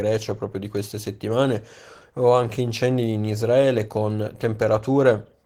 Grecia proprio di queste settimane o anche incendi in Israele con temperature